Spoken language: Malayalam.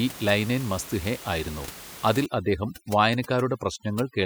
ലൈനേൻ മസ്ത് ഹേ ആയിരുന്നു, അതിൽ അദ്ദേഹം വായനക്കാരുടെ പ്രശ്നങ്ങൾ